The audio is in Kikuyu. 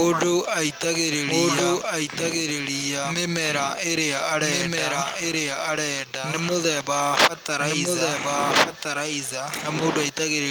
Mũndũ aitagĩrĩria mĩmera ĩrĩa arenda. Ni mũthemba wa fertilizer na mũndũ aitagĩrĩria